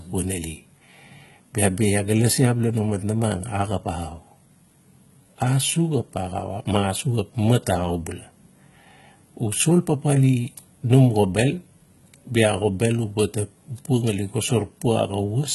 pupu nale. Bia bi ia ga lasi abia no mat namang axap axau. Asuk xap axau ma asuk xap mat axau bula. U sol papali num xobel u ba ta pupua ngali xosa pua xaa was